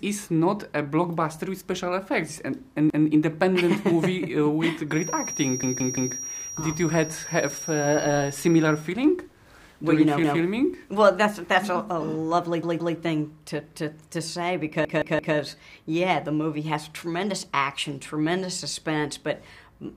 is not a blockbuster with special effects, and an independent movie uh, with great acting. Oh. Did you had, have uh, a similar feeling? Well, you know, filming? Well, that's that's a, a, lovely thing to, to, to say because yeah, the movie has tremendous action, tremendous suspense, but